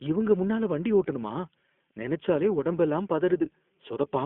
இவங்க முன்னால வண்டி ஓட்டணுமா? நெனச்சாலே உடம்பெல்லாம் பதறுது. சொதப்பாம